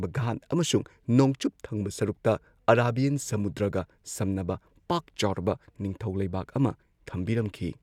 ꯘꯥꯠ ꯑꯃꯁꯨꯡ ꯅꯣꯡꯆꯨꯞ ꯊꯪꯕ ꯁꯔꯨꯛꯇ ꯑꯔꯥꯕꯤꯌꯟ ꯁꯃꯨꯗ꯭ꯔꯒ ꯁꯝꯅꯕ ꯄꯥꯛ ꯆꯥꯎꯔꯕ ꯅꯤꯡꯊꯧ ꯂꯩꯕꯥꯛ ꯑꯃ ꯊꯝꯕꯤꯔꯝꯈꯤ꯫